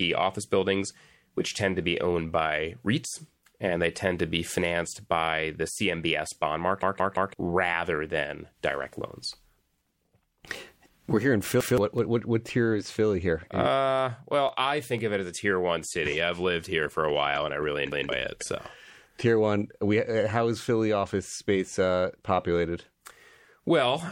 office buildings, which tend to be owned by REITs and they tend to be financed by the CMBS bond markets rather than direct loans. We're here in Philly. What what what, what tier is Philly here? Uh, well, I think of it as a tier one city. I've lived here for a while, and I really enjoy it. So, tier one. We uh, how is Philly office space uh, populated? Well,